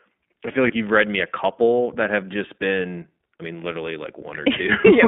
i feel like you've read me a couple that have just been I mean, literally like one or two. yeah,